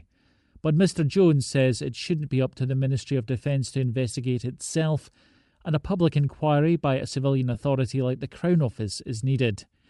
But Mr. Jones says it shouldn't be up to the Ministry of Defence to investigate itself, and a public inquiry by a civilian authority like the Crown Office is needed.